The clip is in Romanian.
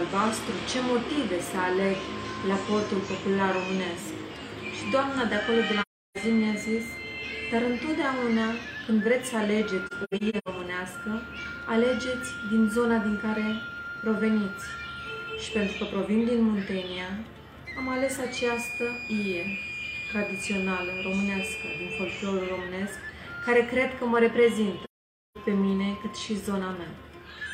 albastru, ce motive să aleg la portul popular românesc. Și doamna de acolo de la magazin mi-a zis, dar întotdeauna când vreți să alegeți o ie românească, alegeți din zona din care proveniți. Și pentru că provin din Muntenia, am ales această ie tradițională românească, din folclorul românesc, care cred că mă reprezintă pe mine cât și zona mea.